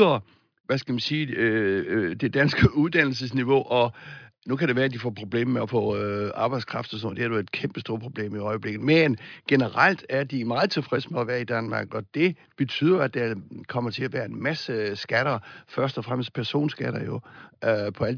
hvad skal man sige, øh, øh, det danske uddannelsesniveau og nu kan det være, at de får problemer med at få øh, arbejdskraft og sådan noget. Det er jo et kæmpe stort problem i øjeblikket. Men generelt er de meget tilfredse med at være i Danmark, og det betyder, at der kommer til at være en masse øh, skatter, først og fremmest personskatter jo, øh, på alle